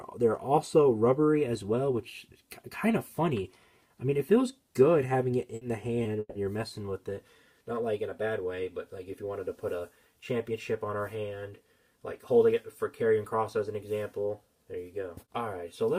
not, they're also rubbery as well, which is kind of funny. I mean, it feels good having it in the hand you're messing with it. Not like in a bad way, but like if you wanted to put a championship on our hand, like holding it for Karrion Kross as an example. There you go. All right, so